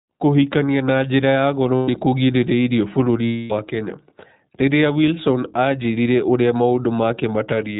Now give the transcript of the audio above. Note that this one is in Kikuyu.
Kũhikania na njĩra ya goro nĩ kũgirĩrĩirio bũrũri-inĩ wa Kenya "Rĩrĩa Wilson aanjĩrire ũrĩa maũndũ make matariĩ,